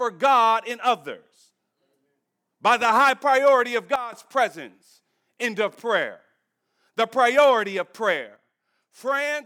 for God and others, by the high priority of God's presence into prayer, the priority of prayer. Friends,